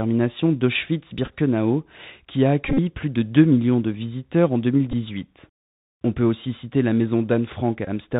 d'extermination d'Auschwitz-Birkenau, qui a accueilli plus de 2 millions de visiteurs en 2018. On peut aussi citer la maison d'Anne Frank à